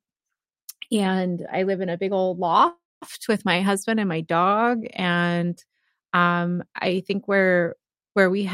And I live in a big old loft with my husband and my dog. And um, I think where where we